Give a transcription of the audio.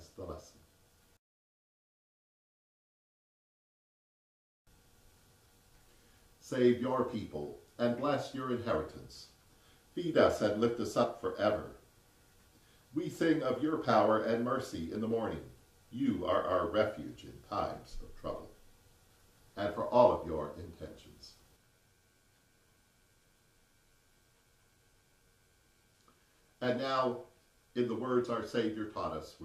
the lesson. Save your people, and bless your inheritance. Feed us and lift us up forever. We sing of your power and mercy in the morning. You are our refuge in times of trouble. And for all of your intentions. And now, in the words our Savior taught us,